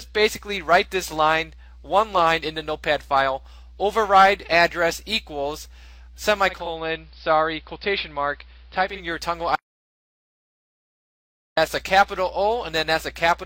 basically write this line, one line in the notepad file, override address equals semicolon, sorry, quotation mark, type in your Tunngle That's a capital O and then that's a capital